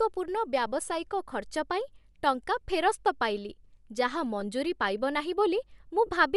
ଗୁରୁତ୍ୱପୂର୍ଣ୍ଣ ବ୍ୟାବସାୟିକ ଖର୍ଚ୍ଚ ପାଇଁ ଟଙ୍କା ଫେରସ୍ତ ପାଇଲି, ଯାହା ମଞ୍ଜୁରି ପାଇବ ନାହିଁ ବୋଲି ମୁଁ